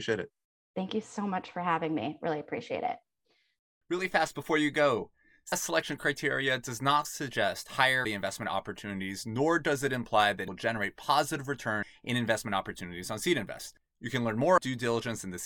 appreciate it. Thank you so much for having me. Really appreciate it. Really fast before you go, Seed Invest selection criteria does not suggest higher investment opportunities, nor does it imply that will generate positive returns in investment opportunities on Seed Invest. You can learn more due diligence in the